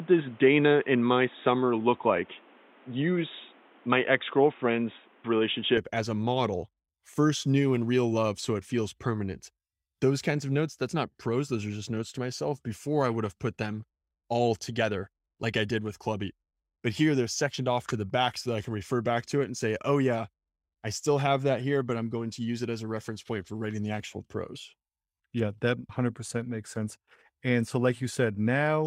does Dana and my summer look like? Use my ex girlfriend's relationship as a model. First, new and real love so it feels permanent those kinds of notes, that's not prose. Those are just notes to myself before I would have put them all together like I did with Clubbie. But here they're sectioned off to the back so that I can refer back to it and say, oh, yeah, I still have that here, but I'm going to use it as a reference point for writing the actual prose. Yeah, that 100% makes sense. And so, like you said, now